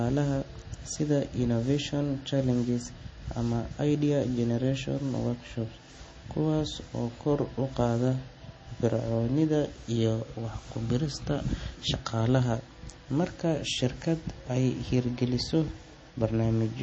sida innovation challenges ama idea generation workshops, kuwaas oo kor u qaada firfircoonida iyo wax ku biirista shaqaalaha. Marka shirkad ay hirgeliso barnaamijyo